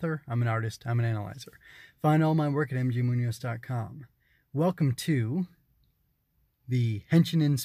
author, I'm an artist, I'm an analyzer. Find all my work at mjmunoz.com. Welcome to the Henshin